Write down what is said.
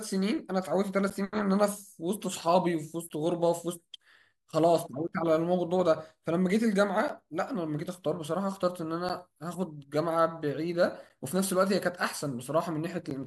سنين أنا اتعودت ثلاث سنين إن أنا في وسط أصحابي وفي وسط غربة وفي وسط خلاص اتعودت على الموضوع ده فلما جيت الجامعه لا انا لما جيت اختار بصراحه اخترت ان انا هاخد جامعه بعيده وفي نفس الوقت هي كانت احسن بصراحه من ناحيه